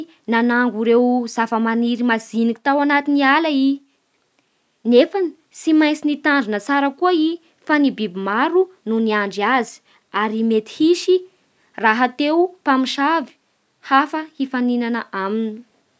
nanango ireo zava-maniry madiniky tao anaty ala i nefa tsy maintsy nitandrina tsara koa i fa ny biby maro no niandry azy ary mety hisy rahateo mpamosavy hafa hifaninana aminy